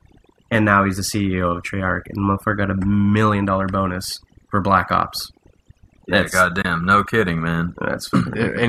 and now he's the CEO of Treyarch, and motherfucker got a million dollar bonus for Black Ops. Yeah, that's, goddamn, no kidding, man. That's and